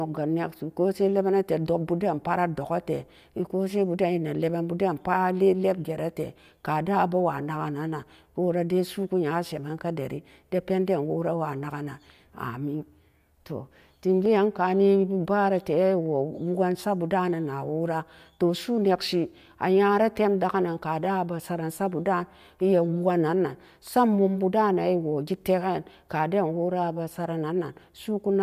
nong e yelti kosai leben ne tee dop bo den pa ra dog be tee e kosai bu den e ne lee been bu den pat e lem je ree tee ka den wora dai su'u ku nyara semen ka dari da pen den wora waa naken nana amin toh dem gee an kanée e baa ree tee e wo woken sat bu dan e a woke nan na sat mum bu dan e wo gee tee ken ka den wora a saren nan nan su'uku nak